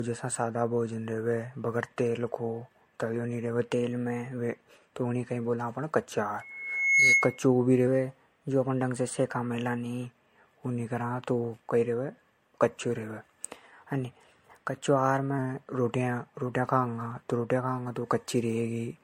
तेल में पकाया आहार हे कई बोले कच्चों आहार। एक कच्चों ऊ भी रेवे जो अपण ढंग से सेका नी। कच्चा आहार में